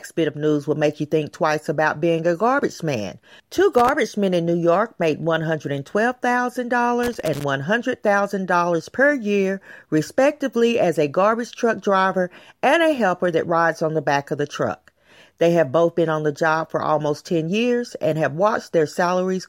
bit of news will make you think twice about being a garbage man. Two garbage men in New York made $112,000 and $100,000 per year, respectively, as a garbage truck driver and a helper that rides on the back of the truck. They have both been on the job for almost 10 years and have watched their salaries